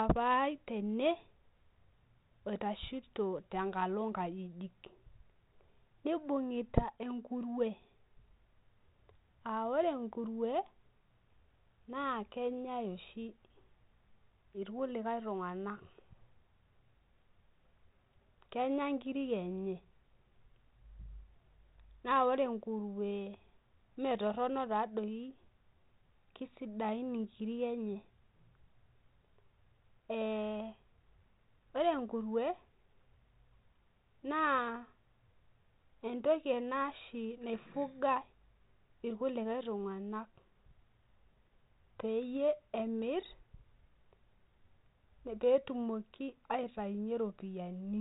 olpapaai tene oitashito tengalo inkajijik, nibung'ita engurwe aa ore engurwe naa kenyae oshi ilkulikae tung'anak kenya inkirik enye naa, ore engurwe imetorono taaa doi kisidai inkirik enye aa ore engurwe naa entoki ena oshi naifugha ilkulikai tung'anak, peyie emir pee etumoki aitayunyie iropiyiani,